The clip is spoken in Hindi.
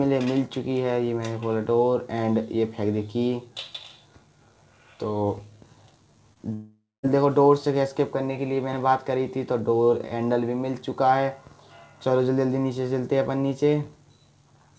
मिले मिल चुकी है ये मैंने खोला डोर एंड ये फेंक दी की तो देखो डोर से एस्केप करने के लिए मैंने बात करी थी तो डोर हैंडल भी मिल चुका है चलो जल्दी जल्दी नीचे चलते हैं अपन नीचे